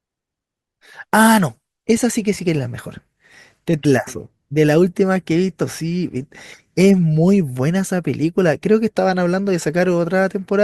Ah, no, esa sí que sí que es la mejor. Ted Lasso, de la última que he visto, sí, vi- es muy buena esa película. Creo que estaban hablando de sacar otra temporada